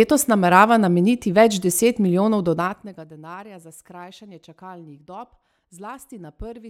Letos namerava nameniti več deset milijonov dodatnega denarja za skrajšanje čakalnih dob zlasti na prvi